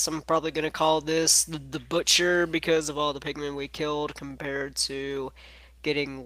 I'm probably going to call this the, the Butcher because of all the pigmen we killed compared to getting